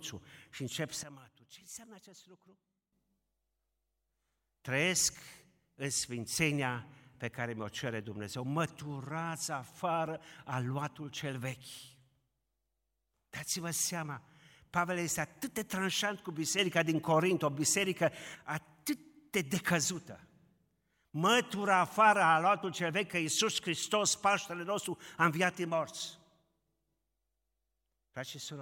și încep să mătur. Ce înseamnă acest lucru? Trăiesc în sfințenia pe care mi-o cere Dumnezeu. Măturați afară aluatul cel vechi. Dați-vă seama, Pavel este atât de tranșant cu biserica din Corint, o biserică atât de decăzută. Mătura afară aluatul cel vechi că Iisus Hristos, Paștele nostru, a înviat din morți. Frați și surori,